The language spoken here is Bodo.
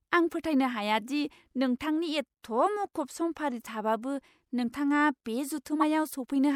आं फोथायनो हाया दि नोंथांनि एत्थ मुखुब समफारि थाबाबो नोंथाङा बे जथुमायाव सौफैनो